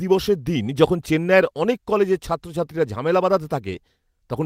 দিবসের দিন যখন চেন্নাইয়ের অনেক কলেজের ছাত্রছাত্রীরা ঝামেলা বাধাতে থাকে, তখন